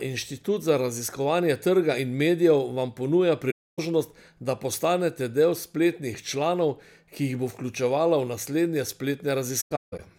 inštitut za raziskovanje trga in medijev, vam ponuja priložnost, da postanete del spletnih članov, ki jih bo vključevala v naslednje spletne raziskave.